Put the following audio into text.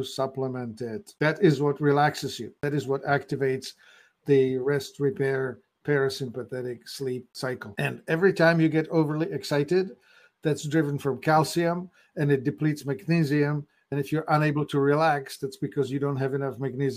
supplement it. That is what relaxes you. That is what activates the rest, repair, parasympathetic sleep cycle. And every time you get overly excited, that's driven from calcium and it depletes magnesium and if you're unable to relax, that's because you don't have enough magnesium